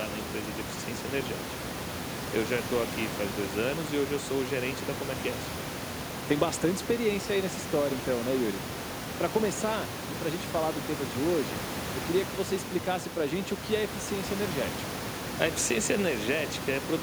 na empresa de eficiência energética. Eu já estou aqui faz dois anos e hoje eu sou o gerente da Comerc Esco. Tem bastante experiência aí nessa história, então, né, Yuri? Para começar, e para a gente falar do tema de hoje, eu queria que você explicasse para a gente o que é eficiência energética. A eficiência energética é